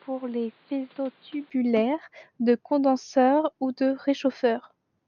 pour les faisceaux tubulaires de condenseur ou de réchauffeur.